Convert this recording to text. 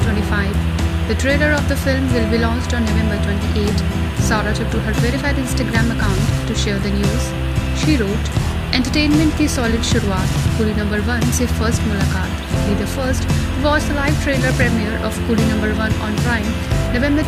25. The trailer of the film will be launched on November 28. Sara took to her verified Instagram account to share the news. She wrote, entertainment की solid शुरुआत कुड़ी 1 one से first मुलाकात The first first watch the live trailer premiere of कुड़ी number 1 on Prime, November